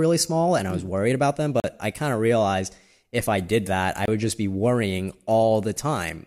really small, and I was mm-hmm. worried about them. But I kind of realized if I did that, I would just be worrying all the time.